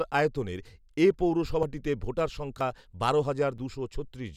আয়তনের এ পৌরসভাটিতে ভোটার সংখ্যা বারো হাজার দুশো ছত্রিশ